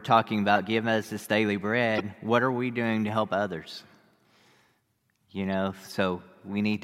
talking about give us this daily bread, what are we doing to help others? You know, so we need